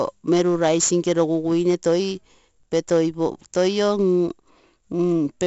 meru roguguine toi, tolo